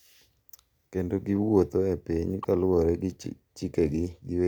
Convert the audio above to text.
Kendo giwuotho ​​e piny kaluwore gi chikegi